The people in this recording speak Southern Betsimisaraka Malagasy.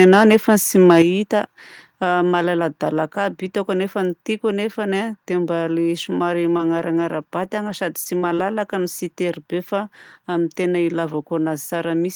anahy nefa tsy mahita. Malaladalaka aby hitako nefa ny tiako anefany a, dia mba le somary magnaranara-batagna sady tsy malalaka no tsy tery be fa amin'ny tena ilavako azy fa amin'ny tena ilavako anazy tsara